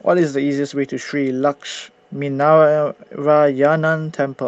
What IS The easiest Way to Shree Temple